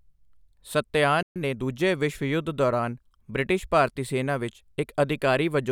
ਸੱਤਿਆਨ ਨੇ ਦੂਜੇ ਵਿਸ਼ਵ ਯੁੱਧ ਦੌਰਾਨ ਬ੍ਰਿਟਿਸ਼ ਭਾਰਤੀ ਸੈਨਾ ਵਿੱਚ ਇੱਕ ਅਧਿਕਾਰੀ ਵਜੋਂ